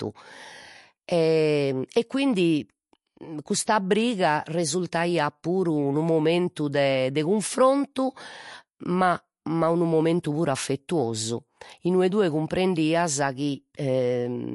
e e quindi custa briga resultaiat puru unu momentu de de cunfrontu ma ma unu momentu puru afettuosu inue tue cumprendias chi su